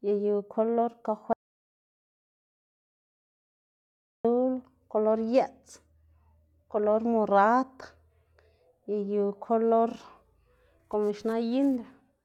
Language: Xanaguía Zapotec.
y yu kolor kafe, azul, kolor yeꞌts, kolor morad y yu kolor komo xna inda.